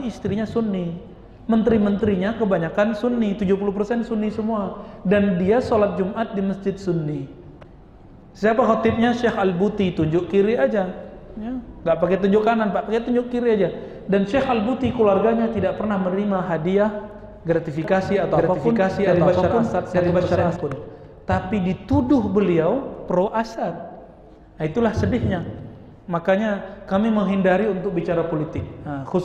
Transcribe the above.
istrinya Sunni. Menteri-menterinya kebanyakan Sunni, 70% Sunni semua. Dan dia sholat Jumat di masjid Sunni. Siapa khotibnya? Syekh Al-Buti, tunjuk kiri aja ya. Gak pakai tunjuk kanan pak, pakai tunjuk kiri aja. Dan Syekh Al Buti keluarganya tidak pernah menerima hadiah, gratifikasi atau apapun dari Bashar Assad satu persen pun. Tapi dituduh beliau pro asad Nah, itulah sedihnya. Makanya kami menghindari untuk bicara politik. Nah,